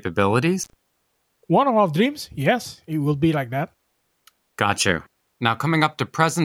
capabilities? One of our dreams, yes, it will be like that. Got you. Now, coming up to present